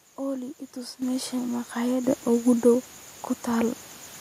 olly i tus meesha makhaayadda kuugu dhow ku taal